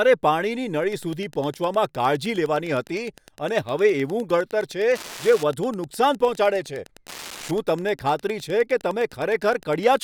પાણીની નળી સુધી પહોંચવામાં કાળજી લેવાની હતી અને હવે એવું ગળતર છે, જે વધુ નુકસાન પહોંચાડે છે! શું તમને ખાતરી છે કે તમે ખરેખર કડિયા